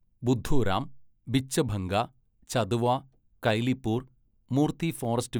Budhuram, Bichhabhanga, Chatua, Kailipur, Murti forest